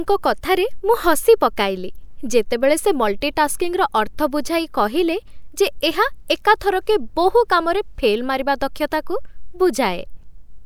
କଥାରେ ମୁଁ ହସିପକାଇଲି, ଯେତେବେଳେ ସେ ମଲ୍ଟିଟାସ୍କିଂର ଅର୍ଥ ବୁଝାଇ କହିଲେ ଯେ ଏହା ଏକାଥରକେ ବହୁ କାମରେ ଫେଲ୍ ମାରିବା ଦକ୍ଷତାକୁ ବୁଝାଏ।